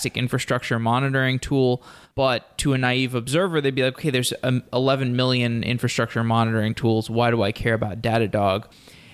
infrastructure monitoring tool, but to a naive observer, they'd be like, okay, there's um, 11 million infrastructure monitoring tools. Why do I care about Datadog?